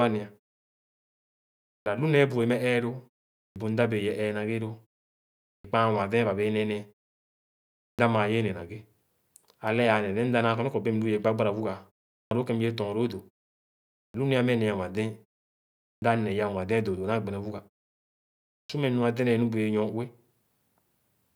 a neh ã lu nẽẽ bu ye mẽh ẽẽlõõ bu mdã bẽẽ ye ẽẽ na ghe lõõ. kpããn awãndɛ̃r ba bẽẽ ne nẽẽ, mda mãã ye ne nee; ãlẽ ãã ne nee mda nãã kɔr nee kɔ bẽẽ m̃lu ye gbagbarà wugà loo kè é myẽ tɔ̃n lõõ dõ. Ãlu nẽẽ ̱ã meh ne awandɛ̃n, mdã ne ye awãndɛ̃n dõõ dõõ na gbene wugà. Ãsu meh nua dɛdɛ̃ɛ̃n nu bu ye nyor-ue.